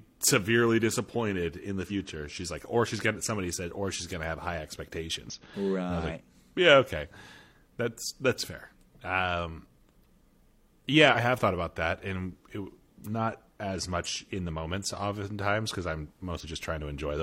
severely disappointed in the future. She's like, or she's gonna. Somebody said, or she's gonna have high expectations. Right. Like, yeah. Okay. That's that's fair. Um, yeah, I have thought about that, and it, not as much in the moments, oftentimes, because I'm mostly just trying to enjoy